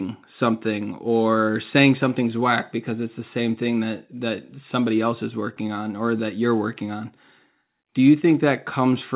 something or saying something's whack because it's the same thing that that somebody else is working on or that you're working on do you think that comes